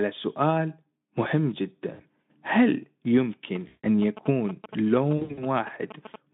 على سؤال مهم جدا هل يمكن أن يكون لون واحد